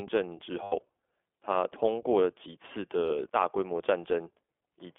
政之后，他通过了几次的大规模战争以